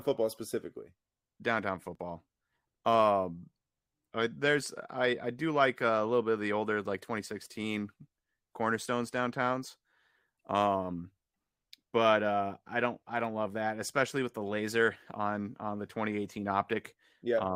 football specifically? Downtown football. Um, there's I I do like uh, a little bit of the older like 2016 cornerstones downtowns. Um, but uh, I don't I don't love that, especially with the laser on on the 2018 optic. Yeah. Um,